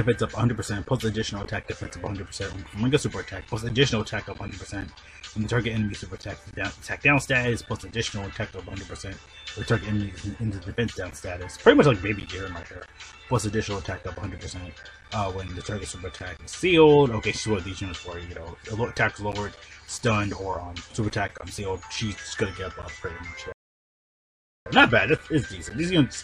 defense up 100%, plus additional attack defense up 100% when Lingo super attack, plus additional attack up 100% when the target enemy super attack down, attack down status, plus additional attack up 100% or took in, into defense down status, pretty much like Baby Gear in my hair, plus additional attack up 100%. Uh, when the target super attack is sealed, okay, she's one of these units where, you know, attack's lowered, stunned, or um, on super attack unsealed, she's gonna get buffed pretty much. Yeah, not bad, it's, it's decent. These units